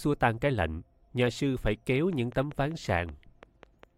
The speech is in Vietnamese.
xua tan cái lạnh, nhà sư phải kéo những tấm ván sàn